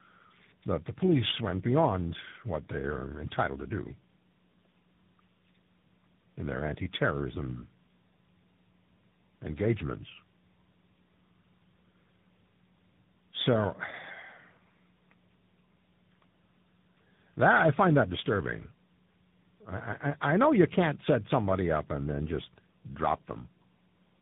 that the police went beyond what they're entitled to do in their anti-terrorism engagements. So That I find that disturbing. I, I, I know you can't set somebody up and then just drop them.